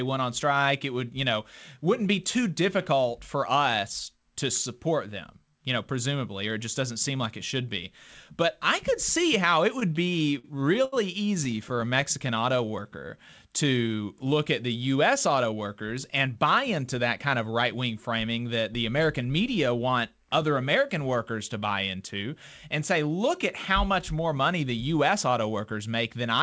went on strike it would you know wouldn't be too difficult for us to support them you know presumably or it just doesn't seem like it should be but i could see how it would be really easy for a mexican auto worker to look at the US auto workers and buy into that kind of right wing framing that the American media want other American workers to buy into and say, look at how much more money the US auto workers make than I